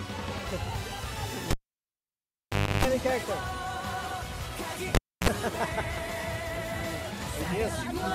enemy character. Thank you.